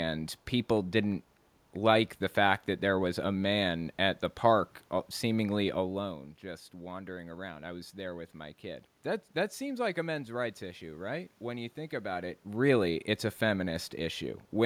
and people didn't like the fact that there was a man at the park uh, seemingly alone just wandering around. I was there with my kid. That that seems like a men's rights issue, right? When you think about it, really it's a feminist issue.